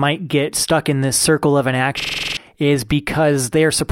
might get stuck in this circle of inaction is because they are surprised